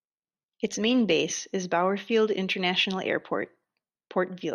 Its main base is Bauerfield International Airport, Port